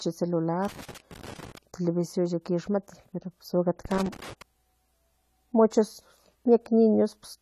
in celular quishmsti otcatca amo muchos miek niños